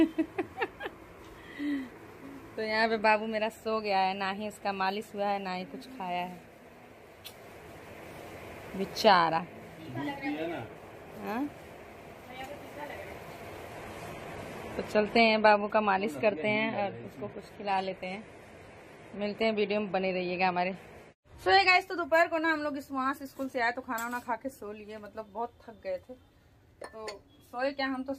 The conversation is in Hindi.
तो यहाँ पे बाबू मेरा सो गया है ना ही उसका मालिश हुआ है ना ही कुछ खाया है बेचारा तो चलते हैं बाबू का मालिश करते हैं और उसको कुछ खिला लेते हैं मिलते हैं वीडियो में बने रहिएगा हमारे सो so, गाइस तो दोपहर को ना हम लोग इस वहाँ से स्कूल से आए तो खाना वाना खा के सो लिए मतलब बहुत थक गए थे तो सोए क्या हम तो